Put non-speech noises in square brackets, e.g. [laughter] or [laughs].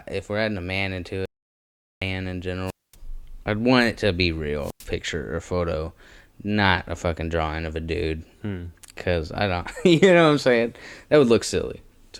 if we're adding a man into it man in general, I'd want it to be real picture or photo, not a fucking drawing of a dude. Hmm. Cause I don't, [laughs] you know what I'm saying? That would look silly to